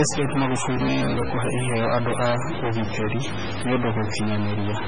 President Magufuli nieranerie kũhee iheo andũ aa ũgiteri niundũ gũkinyaniria